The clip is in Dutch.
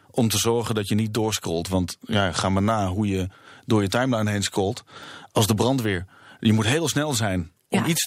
Om te zorgen dat je niet doorscrollt. Want ja, ga maar na hoe je door je timeline heen scrolt. Als de brandweer. Je moet heel snel zijn om iets